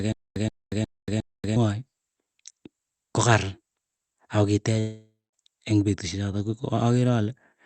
kiageng'e nekimwae kokaran, akokitecha eng petusye chotok ager ale